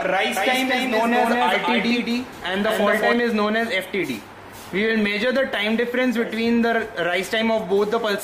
rise time is known as RTD and the fall time is known as FTD we will measure the time difference between the rise time of both the pulses